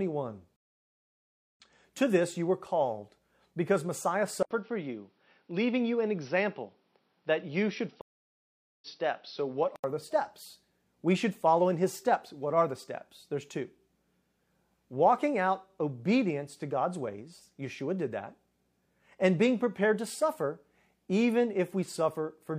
21. To this you were called, because Messiah suffered for you, leaving you an example that you should follow steps. So, what are the steps? We should follow in his steps. What are the steps? There's two. Walking out obedience to God's ways, Yeshua did that, and being prepared to suffer, even if we suffer for